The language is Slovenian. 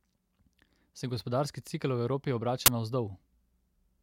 Se gospodarski cikel v Evropi obrača navzdol?